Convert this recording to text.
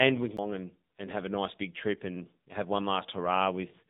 and we can on and, and have a nice big trip and have one last hurrah with